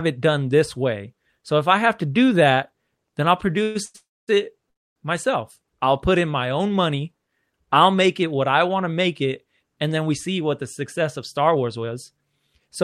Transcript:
it done this way so if I have to do that then I'll produce it myself I'll put in my own money I'll make it what I want to make it. And then we see what the success of Star Wars was. So